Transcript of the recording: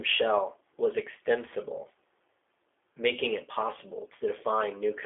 shell was extensible, making it possible to define new